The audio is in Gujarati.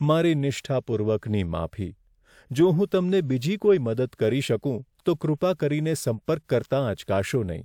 મારી નિષ્ઠાપૂર્વકની માફી! જો હું તમને બીજી કોઈ મદદ કરી શકું, તો કૃપા કરીને સંપર્ક કરતાં અચકાશો નહીં.